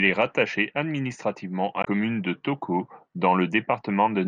est rattaché administrativement à commune de Toko, dans le département du